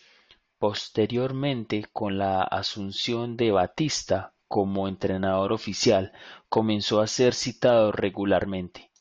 Posteriormente, con la asunción de Batista como entrenador oficial, comenzó a ser citado regularmente.